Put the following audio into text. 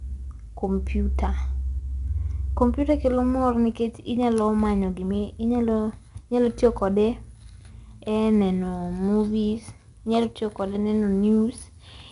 kompyuta, kompyuta kelo mor nikech inyalo manyo gimi, inyalo.. inyalo tiyokode ee neno movies, inyalo tiyokode neno news,